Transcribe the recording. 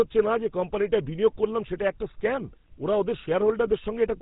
হচ্ছে না যে কোম্পানিটায় বিনিয়োগ করলাম সেটা একটা স্ক্যাম। ওরা ওদের শেয়ারহোল্ডারদের সঙ্গে এটা